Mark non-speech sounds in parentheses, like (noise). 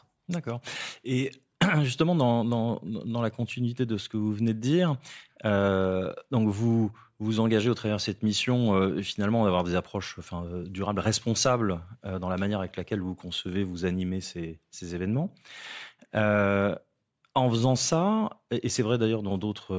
D'accord. Et (clears throat) justement, dans, dans, dans, la continuité de ce que vous venez de dire, euh, donc vous vous engagez au travers de cette mission euh, finalement d'avoir des approches enfin, euh, durables, responsables euh, dans la manière avec laquelle vous concevez, vous animez ces, ces événements. en faisant ça, et c'est vrai d'ailleurs dans d'autres